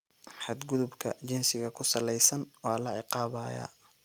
Xadgudubka jinsiga ku salaysan waa la ciqaabaya.